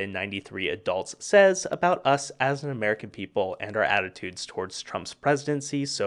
adults says about us as an American people and our attitudes towards Trump's presidency so